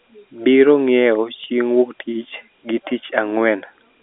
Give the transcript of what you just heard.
Biro ng`iewo chieng` Wuok Tich gi Tich Ang`wen